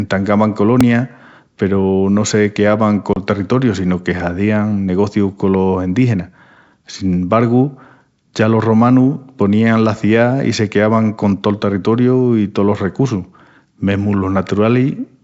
Entangavan colonias peru no se queavan col territoriu sino que hazían negocius colos endígenas. Sin embargu, ya los romanus ponían la ciá i se queavan con tol territoriu i tolos sus recussus, mesmu los naturalis